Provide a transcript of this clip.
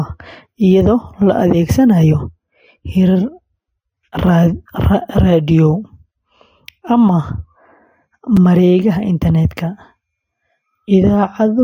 iyadoo la adeegsanayo hirar raadiyo ama mareegaha internet-ka.